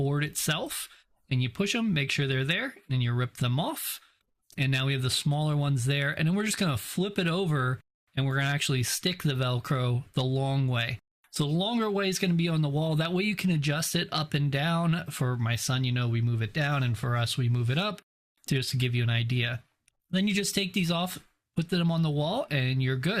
board itself, and you push them, make sure they're there, and then you rip them off. And now we have the smaller ones there, and then we're just gonna flip it over and we're gonna actually stick the Velcro the long way. So the longer way is going to be on the wall. That way you can adjust it up and down. For my son, you know, we move it down and for us, we move it up just to give you an idea. Then you just take these off, put them on the wall and you're good.